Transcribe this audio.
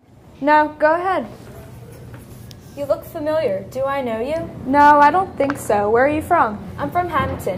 No, go ahead. You look familiar. Do I know you? No, I don't think so. Where are you from? I'm from Hammonton.